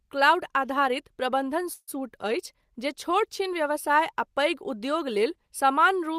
cloud आधारित प्रबन्धन suite अछि जे छोट छीन व्यवसाय आ पैघ उद्योग लेल समान